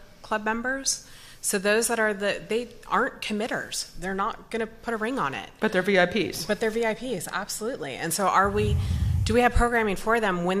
club members? So those that are the they aren't committers. They're not going to put a ring on it. But they're VIPs. But they're VIPs, absolutely. And so are we do we have programming for them when